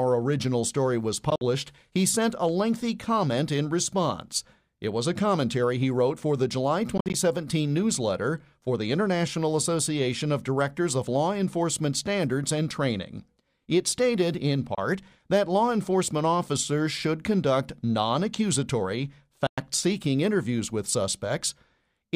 our original story was published, he sent a lengthy comment in response. It was a commentary he wrote for the July 2017 newsletter for the International Association of Directors of Law Enforcement Standards and Training. It stated, in part, that law enforcement officers should conduct non accusatory, fact seeking interviews with suspects.